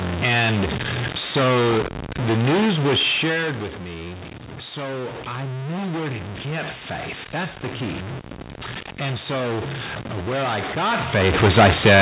Mm. And so the news was shared with me. So I knew where to get faith. That's the key. Mm. And so uh, where I got faith was I said,